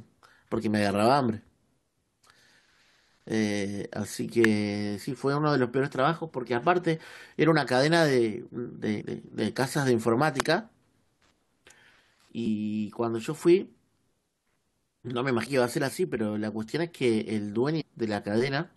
porque me agarraba hambre. Eh, así que sí, fue uno de los peores trabajos porque aparte era una cadena de, de, de- de casas de informática y cuando yo fui, no me imaginé que iba a ser así, pero la cuestión es que el dueño de la cadena